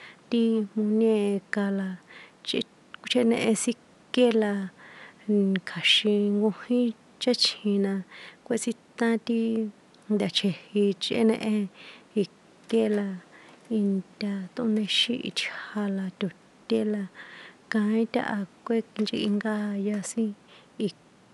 ti moñeka la, chꞌi, chénehe sin ké la, nn kja̱xiiin nkojín cháchjina, kꞌuétsíṭán ti nta̱chji̱ji chꞌénehe sin iké la, inta ṭꞌónexín itja la to̱té la, kaín táha kuékinchekꞌinkáya sin ika